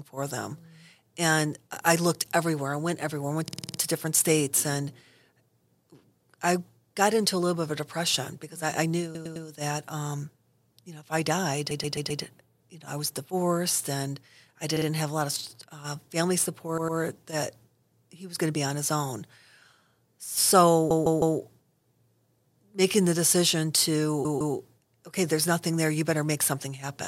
for them. Mm-hmm. And I looked everywhere. I went everywhere. I went to different states and – I got into a little bit of a depression because I, I knew that, um, you know, if I died, you know, I was divorced and I didn't have a lot of uh, family support that he was going to be on his own. So making the decision to, okay, there's nothing there. You better make something happen.